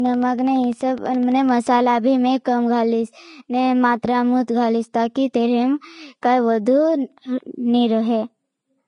नमग नहीं सब ने मसाला भी में कम गालेश ने मात्रा मुद गालेश। ताकि तेरेम काई वदू नहीं रहे।